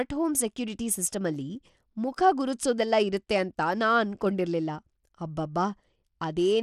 Home security ಸಿಸ್ಟಮ್ಮಲ್ಲಿ ಮುಖ ಗುರುತ್ಸೋದೆಲ್ಲ ಇರತ್ತೆ ಅಂತ ನಾನ್ ಅನ್ಕೊಂಡಿರ್ಲಿಲ್ಲ, ಅಬ್ಬಬ್ಬಾ!